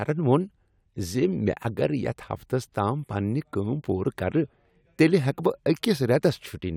سرن ووٚن زِ مےٚ اگر بہٕ یتھ ہفتس تام پننہِ کٲم پوٗرٕ کرٕ تیٚلہ ہٮ۪کہٕ بہٕ أکس رٮ۪تس چھٹی